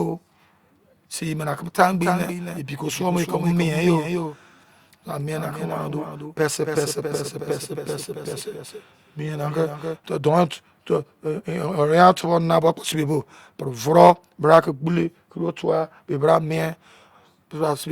sei mene kom tan gbe ne ebi ko o suo mu ke mien ye ane mien na ke wan do pesi pesi are bra ke gbele ke tuwa ebi bra mien ebi ra se